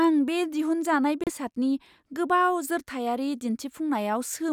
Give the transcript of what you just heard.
आं बे दिहुनजानाय बेसादनि गोबाव जोरथायारि दिन्थिफुंनायाव